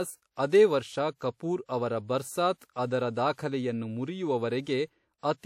'ಅಂದಾಜ್',ಅದೇ ವರ್ಷ ಕಪೂರ್ ಅವರ 'ಬರ್ಸಾತ್' ಅದರ ದಾಖಲೆಯನ್ನು ಮುರಿಯುವವರೆಗೆ ಅತಿ